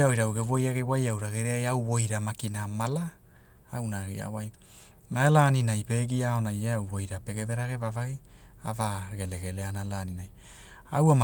irauirau ge woiagi wai aura geria au woira makina malaa, auna a gia wai, na e laninai pe gia aonai e au woira pege verage vavagi, ava gelegeleana laninai, au ama